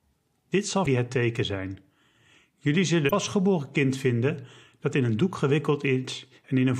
Dit zal jullie het teken zijn. Jullie zullen pasgeboren kind vinden dat in een doek gewikkeld is en in een